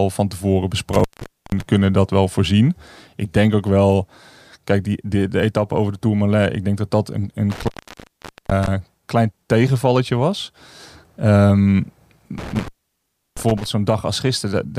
van tevoren besproken kunnen dat wel voorzien. Ik denk ook wel, kijk, die, de etappe over de Tourmalet, ik denk dat dat een, een klein tegenvalletje was. Ehm, zo'n dag als gisteren,